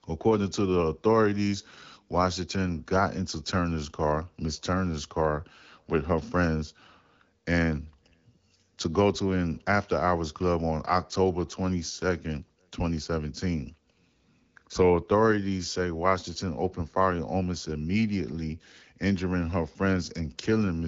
According to the authorities, Washington got into Turner's car, Miss Turner's car, with her friends and to go to an after hours club on October 22nd 2017. So authorities say Washington opened fire almost immediately, injuring her friends and killing